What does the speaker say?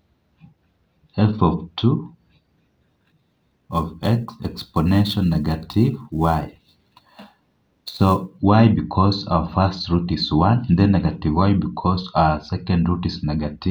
f of 2 of x exponential negative y. So y because our first root is 1, then negative y because our second root is negative